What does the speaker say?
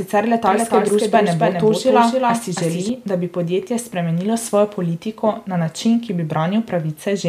sicer letalske družbe ne bo tožila, a si želi, da bi podjetje spremenilo svojo politiko na način, ki bi branil pravice